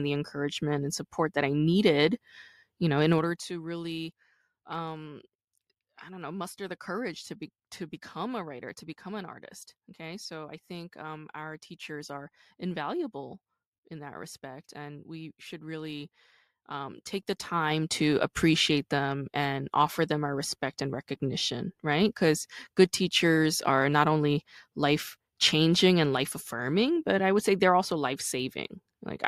the encouragement and support that I needed, you know, in order to really, um, I don't know, muster the courage to be to become a writer, to become an artist. Okay, so I think um, our teachers are invaluable in that respect, and we should really um, take the time to appreciate them and offer them our respect and recognition, right? Because good teachers are not only life changing and life affirming, but I would say they're also life saving. Like